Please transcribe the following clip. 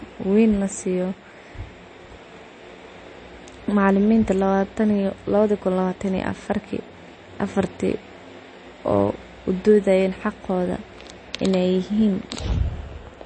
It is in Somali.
weyn lasiyo. Macaliminta lawataan lawadhikun lawantan iyo afarki oo udodhayeen xaqoodhi inay ihiin.